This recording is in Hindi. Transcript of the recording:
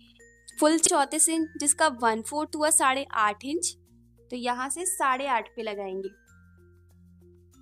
फुल चौतीस इंच जिसका वन फोर्थ हुआ साढ़े आठ इंच तो यहां से साढ़े आठ पे लगाएंगे